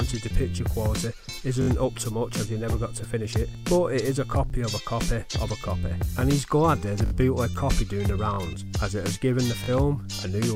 the picture quality isn't up to much as he never got to finish it, but it is a copy of a copy of a copy, and he's glad there's a bootleg copy doing the rounds, as it has given the film a new